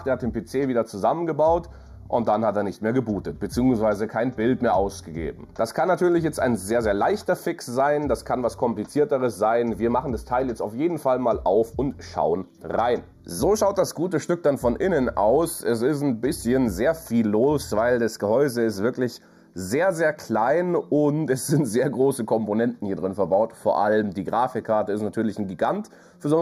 er hat den PC wieder zusammengebaut und dann hat er nicht mehr gebootet, beziehungsweise kein Bild mehr ausgegeben. Das kann natürlich jetzt ein sehr, sehr leichter Fix sein, das kann was komplizierteres sein. Wir machen das Teil jetzt auf jeden Fall mal auf und schauen rein. So schaut das gute Stück dann von innen aus. Es ist ein bisschen sehr viel los, weil das Gehäuse ist wirklich sehr, sehr klein und es sind sehr große Komponenten hier drin verbaut. Vor allem die Grafikkarte ist natürlich ein Gigant für so